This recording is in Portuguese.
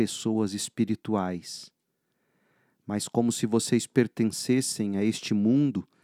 pessoas espirituais, mas como se vocês pertencessem a este mundo